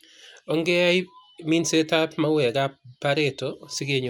Ong'eyai timsetab mauweekab pareto sig'enyoru